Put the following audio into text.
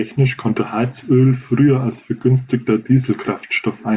technisch konnte Heizöl früher als vergünstigter Dieselkraftstoff